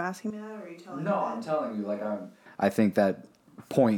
asking me that or are you telling no, me No, I'm telling you like I'm I think that point